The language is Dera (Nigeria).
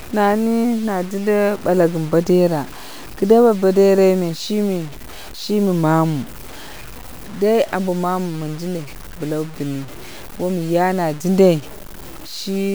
nani na jinda ɓala gin bodera. Ki da bodera me shimi, shimi mamu dai ambo mamu min jindai bla wu bini. Wom ya na jmindai shi